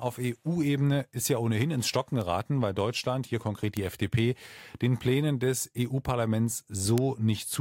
auf EU-Ebene ist ja ohnehin ins Stocken geraten, weil Deutschland, hier konkret die FDP, den Plänen des EU-Parlaments so nicht